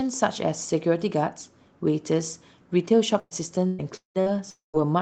such as security guards waiters retail shop assistants and cleaners were much